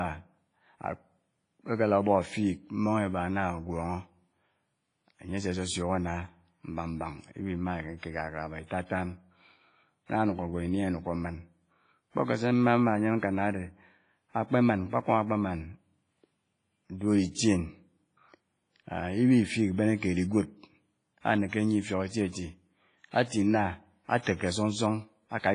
ébà ákpèkè lád ubòk áfik mmóng ébà ánágwóngó ényè ásè ásusuk áná mbáng mbáng ibihi ikikánábá itàtàm nà nukò gwó ini abihimàn mkpò kèd sè mmà mmà ányè nkànnà ádè ákpè màn mkpèkòn ákpèmàn duòlótiòn ányè ibihi fik bènèkid igwòd ánèkè níè ifiòk èti èti áti naa átèkè sungsung ákaa